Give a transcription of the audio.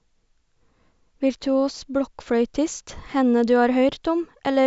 Virtuos blokkfløytist, henne du har høyrt om , eller